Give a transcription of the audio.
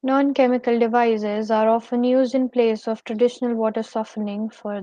Non-chemical devices are often used in place of traditional water softening for